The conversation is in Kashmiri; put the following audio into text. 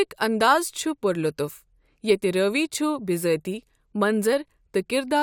اندازٕ چھُ پُر لُطف، ییٚتہِ رٲوی چھُ بزٲتی مَنظر تہٕ کِردار